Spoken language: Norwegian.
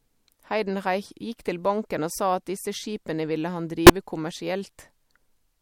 Heidenreich gikk til banken og sa at disse skipene ville han drive kommersielt.